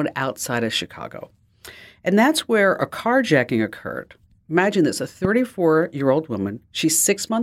outside of Chicago. And that's where a carjacking occurred. Imagine this a 34 year old woman. She's six months